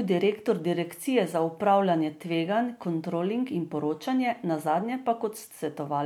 direktor direkcije za upravljanje tveganj, kontroling in poročanje, nazadnje pa kot svetovalec